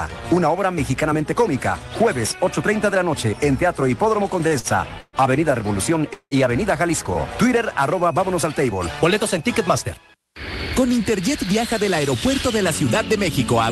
una obra mexicanamente cómica. Jueves, 8.30 de la noche en Teatro Hipódromo Condesa, Avenida Revolución y Avenida Jalisco. Twitter, arroba vámonos al table. Boletos en Ticketmaster. Con Interjet viaja del aeropuerto de la Ciudad de México a